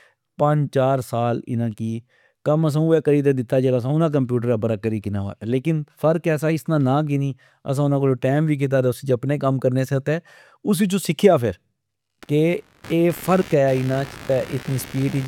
پنج چار سال انا کی کم اوئے کری دتا جیڑا اسا انا کمپیوٹرا اپر کری کنا ار لیکن فرق کہ سا اسنا نا کنی اسا انا کولٹئم وی کندا تہ اسنے وچ اپنے کم وی کرنے سیا تہ اس وچ سکھیا فر کہ ،اے فرق کہ آ انا وچ تہ اتنی سپیڈ اچ